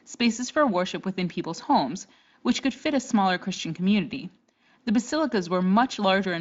spaces for worship within people's homes, which could fit a smaller Christian community. The basilicas were much larger and